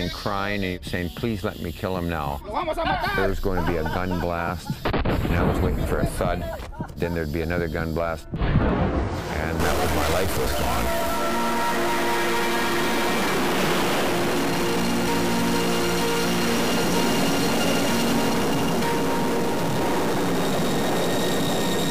and crying and saying, please let me kill him now. There was going to be a gun blast, and I was waiting for a thud. Then there'd be another gun blast, and that was my life was gone.